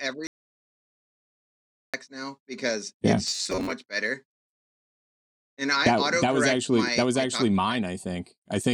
everything text now because yeah. it's so much better. And I that, that was actually my, that was actually mine. I think I think